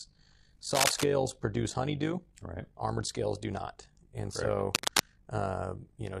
Soft scales produce honeydew, right. armored scales do not. And so, uh, you know,